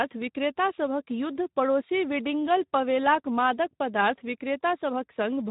विक्रेतासभक युद्ध पड़ोसी विडिगल पवेलाक मादक पदार्थ विक्रेतासभ सङ्ग